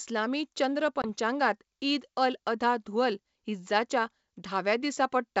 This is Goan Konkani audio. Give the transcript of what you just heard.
इस्लामी चंद्र पंचांगांत ईद अल अधा धुअल हिज्जाच्या धाव्या दिसा पडटा